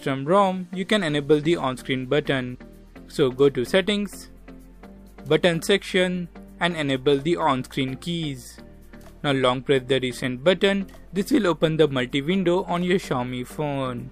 custom ROM, you can enable the on-screen button. So go to settings, button section and enable the on-screen keys. Now long press the recent button, this will open the multi-window on your Xiaomi phone.